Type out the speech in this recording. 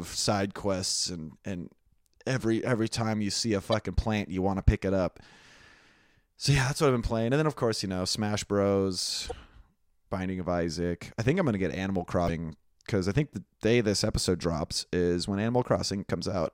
side quests and and every every time you see a fucking plant you want to pick it up so yeah that's what i've been playing and then of course you know smash bros binding of isaac i think i'm gonna get animal crossing because i think the day this episode drops is when animal crossing comes out